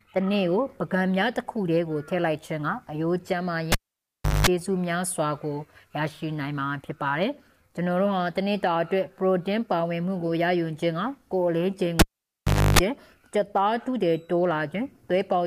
တနေ့ကိုပကံများတစ်ခုတည်းကိုထည့်လိုက်ခြင်းကအယိုးကျမ်းမာရျေးဇူးများစွာကိုရရှိနိုင်မှာဖြစ်ပါတယ်။ကျွန်တော်တို့ဟာတနေ့တာအတွက် protein ပါဝင်မှုကိုရယူခြင်းကကိုယ်လေးခြင်းခြင်းကြက်သားတူတဲ့တိုးလာခြင်းသွေးပေါ